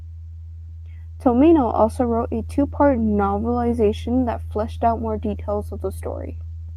Tomino also wrote a two-part novelization that fleshed out more details of the story.